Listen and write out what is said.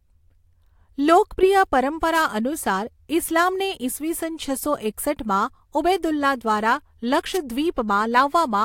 લોકપ્રિય પરંપરા અનુસાર, ઈસ્લામને ઈસવીસન છસો એકસઠમાં ઉબૈદુલ્લા દ્વારા લક્ષદ્વીપમાં લાવવામાં